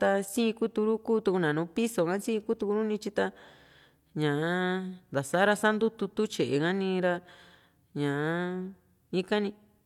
ta siitu ru´ku kuu na nùù pisoka sii kutuku ru nityi ta ñaa ntasaa ra sa ntutu´tu tye´e ha´nira ña ika´ni